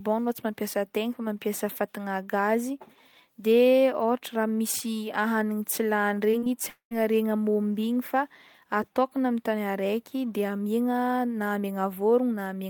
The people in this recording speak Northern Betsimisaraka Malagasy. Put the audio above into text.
anao tsy mampiasa ataigny fa mampiasa fatagna gazy de ôhatra raha misy ahanigny tsy lany regny tsy ariagnariagna momba igny fa atôkagna amin'tany araiky de amiagna na amiagna vôrogno na